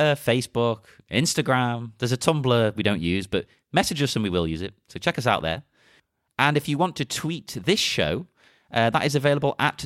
Facebook, Instagram. There's a Tumblr we don't use, but message us and we will use it. So check us out there. And if you want to tweet this show, uh, that is available at